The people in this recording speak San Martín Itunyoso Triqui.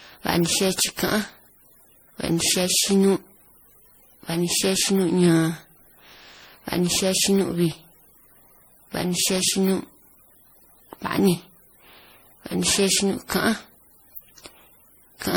ba'ninj xihia chika'anj, ba'ninj xihia chinun', ba'ninj xihia chinun' ñan, ba'ninj xihia chinun' bij, ba'ninj xihia chinun' ba'ninj, ba'ninj xihia chinun' ka'anj, ka'anj